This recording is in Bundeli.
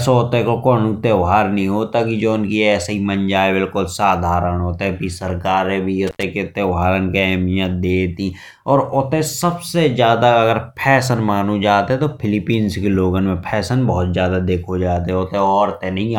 सो उत्ते को कौनो त्योहार नही होत आए जो की ए साई मन जाए साधारण उत्ते। की सरकारे भी उत्ते के त्योहारन के अहमियत देत ही। और उत्ते सबसे ज़्यादा फैशन मानो जात है तो फिलिपिन्स के लोगन में फैशन बहुत देखो जात है। उत्ते औरतयो नही